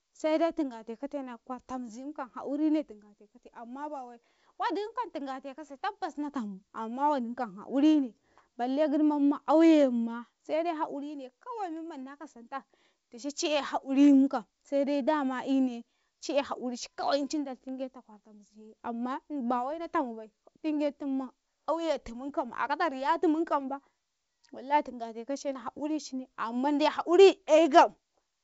﻿saide tinga tekate na kwarta mizim kam haqurine tinga te kate, amma wadin kam tingatekase tabbas na tam amma wadinkam haqurine balle gid mam ma auye 'yan ma sede haqurine kawai mandi na kasanta ɗicin ci e haqurinkam sede dama lineci e ha'urici kawai cin ndalatingena ta kwartamiziye, amma bawai na tambai taingentum ma'auye tumunkam akata riya tumun kamba wallah tingate kace na haquricine ammande haquri ey gam